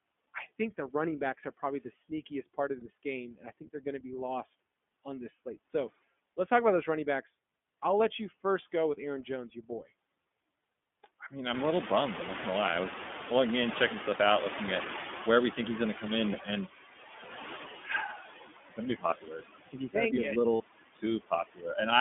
I think the running backs are probably the sneakiest part of this game, and I think they're going to be lost on this slate. So let's talk about those running backs. I'll let you first go with Aaron Jones, your boy. I mean, I'm a little bummed. I'm not gonna lie. I was logging in, checking stuff out, looking at where we think he's gonna come in, and he's gonna be popular. I think he's gonna be it. a little too popular. And